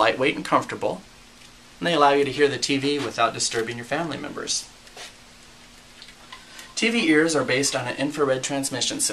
lightweight and comfortable, and they allow you to hear the TV without disturbing your family members. TV Ears are based on an infrared transmission